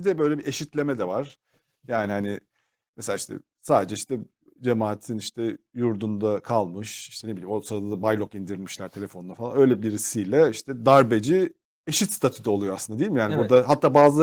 Bir de böyle bir eşitleme de var. Yani hani mesela işte sadece işte cemaatin işte yurdunda kalmış işte ne bileyim o sırada da baylok indirmişler telefonla falan öyle birisiyle işte darbeci eşit statüde oluyor aslında değil mi? Yani evet. burada hatta bazıları